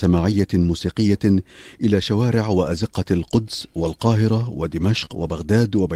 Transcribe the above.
سماعية موسيقية إلى شوارع وأزقة القدس والقاهرة ودمشق وبغداد